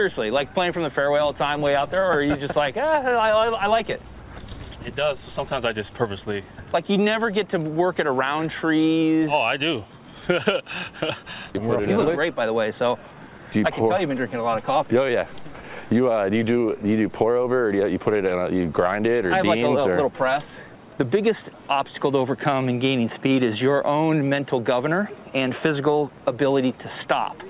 Seriously, like playing from the fairway all the time way out there, or are you just like, eh, I, I, I like it? It does. So sometimes I just purposely. Like you never get to work it around trees. Oh, I do you, you look great, by the way. So I can tell you've been drinking a lot of coffee. Oh yeah. You uh, do you do you do pour over, or do you, you put it in? A, you grind it, or I have beans, like a little, little press. The biggest obstacle to overcome in gaining speed is your own mental governor and physical ability to stop.